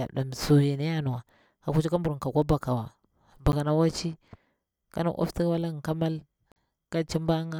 ɗi suyar yininya niwa ka kuji ka mburƙa kwa baka wa, baka na wacci kan ufta ti wala anka mal ka cimba nga